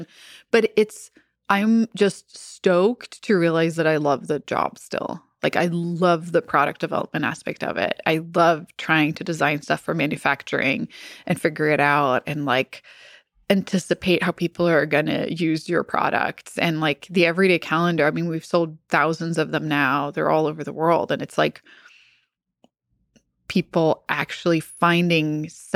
But it's, I'm just stoked to realize that I love the job still. Like I love the product development aspect of it. I love trying to design stuff for manufacturing and figure it out and like anticipate how people are going to use your products and like the everyday calendar. I mean, we've sold thousands of them now. They're all over the world and it's like people actually finding